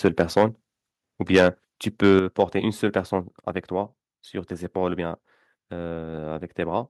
seule personne, ou bien tu peux porter une seule personne avec toi sur tes épaules, ou bien euh, avec tes bras.